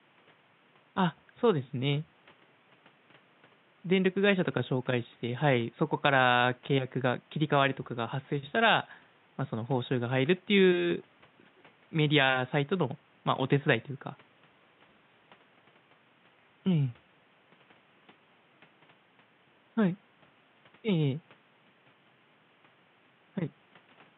あ、そうですね。電力会社とか紹介して、はい、そこから契約が、切り替わりとかが発生したら、まあ、その報酬が入るっていうメディアサイトの、まあ、お手伝いというか。ええ、はい、ええ、はい、